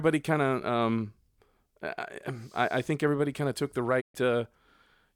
everybody kind of. Um, I, I, think everybody kind of took the right. Uh,